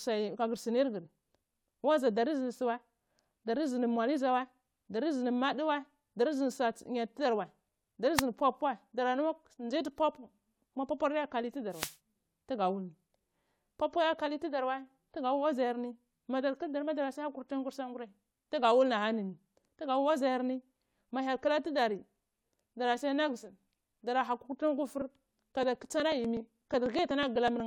ka gur sunur guri wadja daja darn ndu ndu su wai ndarndi ndu mualizu wai dardi noti madi wai darndi ndi su matsidarwai dar ndni papu wai dara mara ngi adzi papu kuma pupur ada lealitudar wai tuga wul ni papur adiya kalitudur wai tuga wal ni papur adiya kali tudar waituga wul ni papur adiya kali tudar wai tugu wul waziya arni dama madar kuli dara tsunga hakwir tuna wul ahani tuga wul waziy arni ma hyel wa tu budari tara sungwa hwakurtuna akwi fir kadar kutsi alaga yimmi